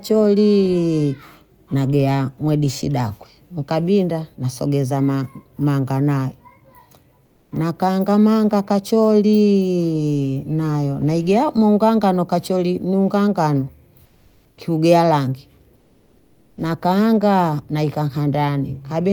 kacholi, nagea mwedi shidakwe. Nkabinda, nasogeza manga nayo. Na kanga manga kacholiii, nayo. Na igia ungangano kacholi, ungangano kiugea langi. Na kanga naikangandani